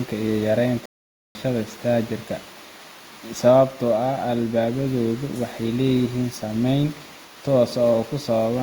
iyo yareynta qaadashada istaarijka sababtoo ah labadooduba waxay leeyihiin saameyn toos ah oo ku saabsan